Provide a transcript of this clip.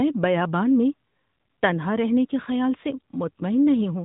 میں بیابان میں تنہا رہنے کے خیال سے مطمئن نہیں ہوں۔